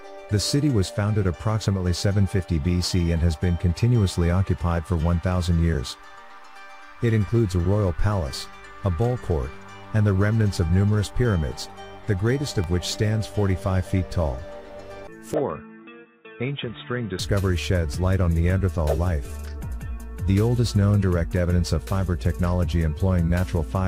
The city was founded approximately 750 BC and has been continuously occupied for 1,000 years. It includes a royal palace, a ball court, and the remnants of numerous pyramids, the greatest of which stands 45 feet tall. 4. Ancient string discovery sheds light on Neanderthal life. The oldest known direct evidence of fiber technology employing natural